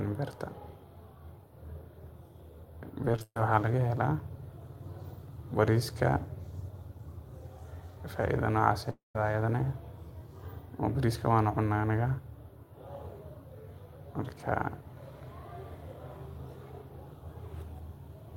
wax oogu qabsadan